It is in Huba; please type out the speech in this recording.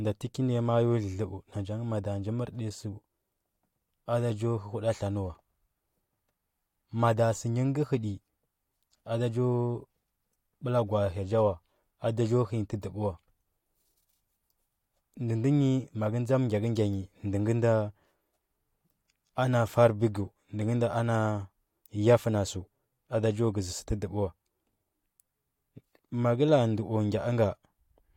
nɗa təki na a ma. a yo lələba na cha nge mada nja mər tə nyi səu nda cho hə hudana nə wa mada sənyi ka həti a da cho hə nyi tədubu wa ndə ndə nyi maka dzam gyakəgya nyi nda nge nda ana far bəkdu ndə ngv nɗa ama yafna? Səu aɗa cho gəzi səu tədubu wa